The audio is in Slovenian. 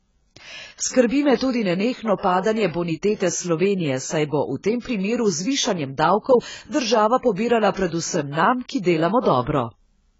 Skrbi me tudi nenehno padanje bonitete Slovenije, saj bo v tem primeru z višanjem davkov država pobirala predvsem nam, ki delamo dobro.